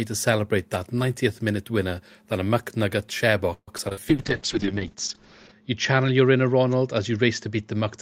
to celebrate that 90th minute winner than a McNugget share box and a few dips with your mates? You channel your inner Ronald as you race to beat the